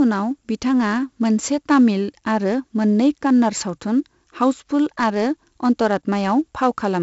उनाव, बिथाङा मोनसे तामिल आरो मोननै कन्नड़ सावथुन, हाउसफुल आरो अन्तरात्मायाव फाव खालामो।